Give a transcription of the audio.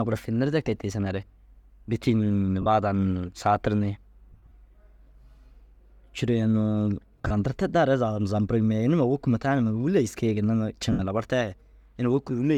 gura finirde kee tiisiŋare saa tir ni cûro ai unnu kandirtirdaare zau zampur mire ini ma wôki ma taanima wûli ye gîskei ye ginna nuu ciŋa labar tayi re. Ini wôki wûli